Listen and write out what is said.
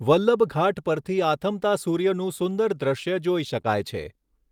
વલ્લભઘાટ પરથી આથમતા સૂર્યનું સુંદર દૃશ્ય જોઈ શકાય છે.